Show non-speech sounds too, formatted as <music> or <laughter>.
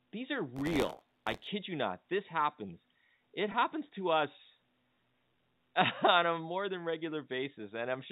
these are real I kid you not, this happens. It happens to us <laughs> on a more than regular basis, and I'm